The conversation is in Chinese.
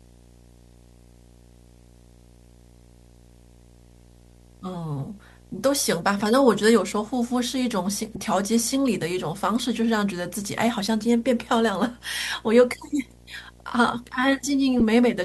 嗯，都行吧，反正我觉得有时候护肤是一种心调节心理的一种方式，就是让觉得自己哎，好像今天变漂亮了，我又可以啊安安静静美美的